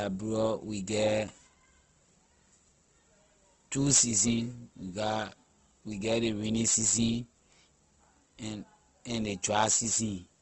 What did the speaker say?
liberia we get two season we got we get ley raining season and and ley dry season.